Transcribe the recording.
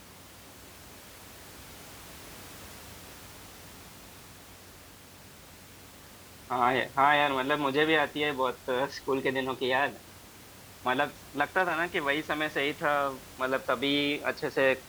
हाँ या- हाँ यार मतलब मुझे भी आती है बहुत अ, स्कूल के दिनों की याद मतलब लगता था ना कि वही समय सही था मतलब तभी अच्छे से